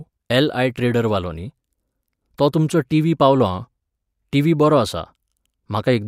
LI. Trader वालो न्ही? तो तुमचो टिव्ही पावलो आं. टीव्ही बरो आसा. म्हाका एकदम